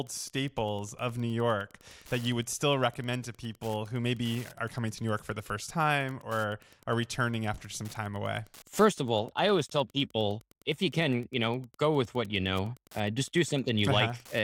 staples of New York that you would still recommend to people who maybe are coming to New York for the first time or are returning after some time away? First of all, I always tell people if you can, you know, go with what you know. Uh, just do something you uh-huh. like. Uh,